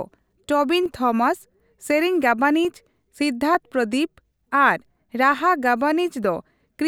Tobin Thomas, ᱥᱮᱨᱮᱧ ᱜᱟᱵᱟᱱᱤᱡ ᱥᱤᱫᱫᱟᱨᱛᱷ ᱯᱨᱚᱫᱤᱯ ᱟᱨ ᱨᱟᱦᱟ ᱜᱟᱵᱟᱱᱤᱡ ᱫᱚ